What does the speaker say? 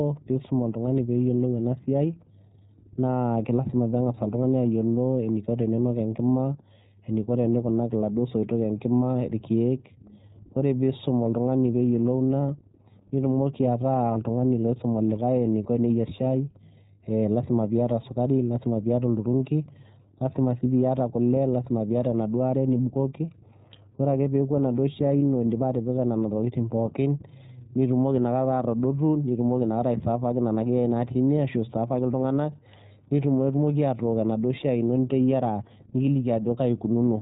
piisum oltung'ani peeyiolou ena siai naa ke lazima peeng'asa oltung'ani ayiolo eniko teniinok enkima, eniko tenikunaki iladuo soitok enkima, irkeek. Ore piisum oltung'ani peeyiolou naa nitumoki ataa oltung'ani loisum olikai eniko eneyier shai, ee lazima piiyata sukari, lazima piiyata olturunki. Lzima sii piiyata kule, lazima piyata enaduo are nibukoki. Ore ake peeku enaduo shai ino indipa atipika nena tokitin pookin, nitumoki inakata atadotu nitumoki inakata aiservaki nena keyai natii ine ashu iservaki iltung'anak, nitum etumoki atook enaduo shai ino niteyiara nikiliki ajo kai ikununo.